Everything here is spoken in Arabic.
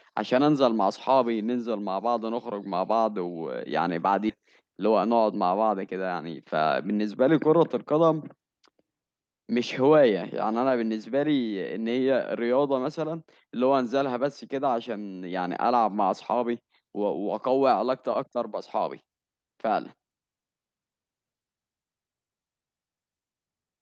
عشان انزل مع اصحابي ننزل مع بعض نخرج مع بعض ويعني بعديها اللي هو نقعد مع بعض كده يعني فبالنسبة لي كرة القدم مش هواية يعني أنا بالنسبة لي إن هي رياضة مثلا اللي هو أنزلها بس كده عشان يعني ألعب مع أصحابي و- وأقوي علاقتي أكتر بأصحابي فعلا